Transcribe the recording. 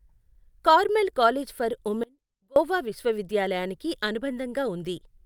Carmel College for Women Goa విశ్వవిద్యాలయానికి అనుబంధంగా ఉంది.